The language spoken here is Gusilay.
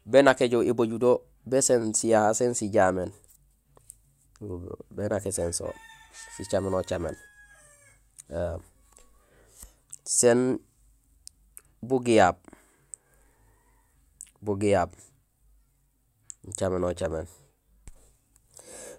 bénak éjoow ébajul do béséén siyaha sén sijaméén, bénak éséén so, sicaménocaméén éém, sén gugiyaab, bugiyaab; nicaménocaméén,